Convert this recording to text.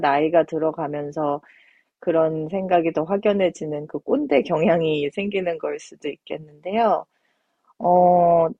나이가 들어가면서 그런 생각이 더 확연해지는 그 꼰대 경향이 생기는 걸 수도 있겠는데요. 어